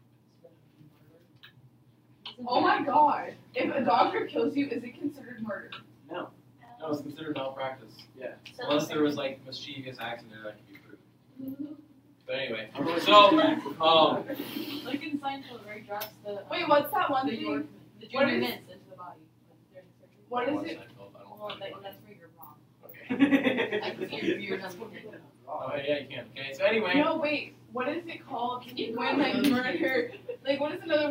instead of being murdered? Oh my god. If a doctor kills you, is it considered murder? No. No, it's considered malpractice. Yeah. So Unless there was like mischievous accident that could be proved. Mm-hmm. But anyway, so um, like in Seinfeld, where drops the. Wait, what's that one thing? What what is, minutes into the body. What is it? that's where you're wrong. Okay. Oh, yeah, you can. so anyway. No, wait. What is it called Can you when, like, murder? Like, what is another